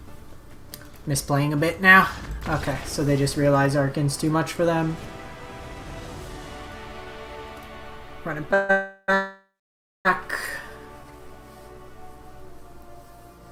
Misplaying a bit now. Okay, so they just realize Archon's too much for them. running back.